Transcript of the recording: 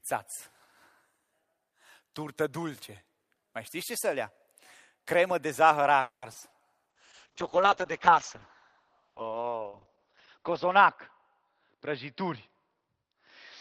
șprițați, turtă dulce, mai știți ce să lea? Cremă de zahăr ars, ciocolată de casă, oh, cozonac, prăjituri,